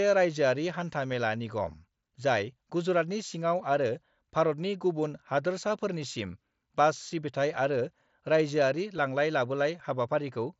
रायजोआरि हान्था-मेला निगम जाय गुजरातनि सिङाव आरो भारतनि गुबुन हादोरसाफोरनिसिम बास सिबिथाय आरो रायजोआरि लांलाय-लाबोलाय हाबाफारिखौ